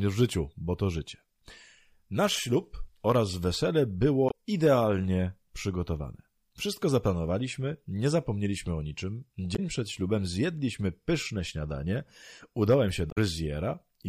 również w życiu, bo to życie. Nasz ślub oraz wesele było idealnie przygotowane. Wszystko zaplanowaliśmy, nie zapomnieliśmy o niczym. Dzień przed ślubem zjedliśmy pyszne śniadanie, udałem się fryzjera i